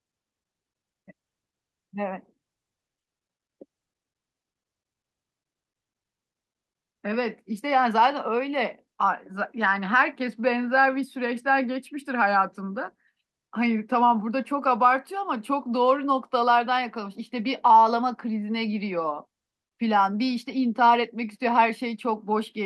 Evet. Evet işte yani zaten öyle A- za- yani herkes benzer bir süreçler geçmiştir hayatında. Hayır tamam burada çok abartıyor ama çok doğru noktalardan yakalamış. İşte bir ağlama krizine giriyor filan. Bir işte intihar etmek istiyor. Her şey çok boş